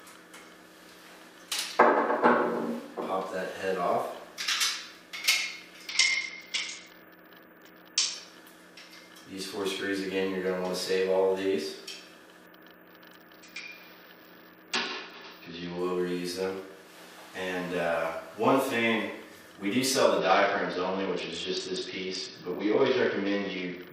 screws again, you're going to want to save all of these because you will reuse them. And uh, one thing, we do sell the diaphragms only, which is just this piece, but we always recommend you